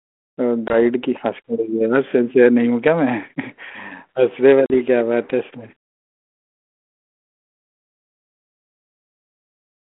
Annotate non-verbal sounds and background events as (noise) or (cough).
guide की हंसने लगी है यार सिंसियर नहीं हूँ क्या मैं (laughs) हंसने वाली क्या बात है इसमें